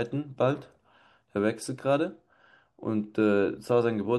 zweiten bald. Er wechselt gerade. Und äh, es war sein